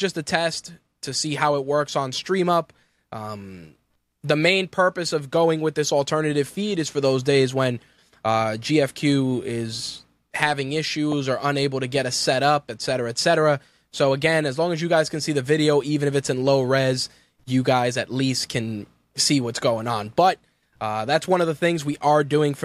just a test to see how it works on StreamUp. Um, the main purpose of going with this alternative feed is for those days when uh, GFQ is having issues or unable to get a set up, et cetera, et cetera. So again, as long as you guys can see the video, even if it's in low res, you guys at least can see what's going on. But uh, that's one of the things we are doing for